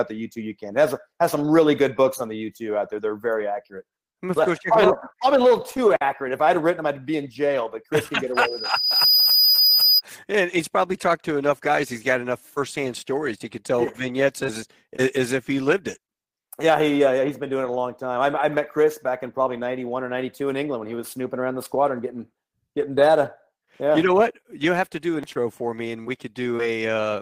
about the U2 you can has has some really good books on the U2 out there. They're very accurate. I'm, Let, probably, probably, a little too accurate. If I'd written him, I'd be in jail, but Chris can get away with it. and he's probably talked to enough guys. He's got enough firsthand stories. He could tell vignettes as, as if he lived it. Yeah, he, uh, yeah, he's been doing it a long time. I, I met Chris back in probably 91 or 92 in England when he was snooping around the squadron getting getting data. Yeah. You know what? You have to do intro for me, and we could do a uh,